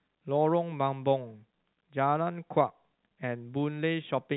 Lorong Mambong Jalan Kuak and Boon Lay Shopping